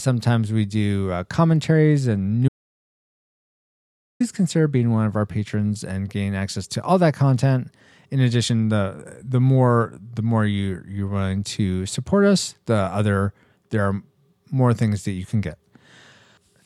sometimes we do uh, commentaries and newer please consider being one of our patrons and gain access to all that content. In addition, the the more the more you you're willing to support us, the other there are more things that you can get.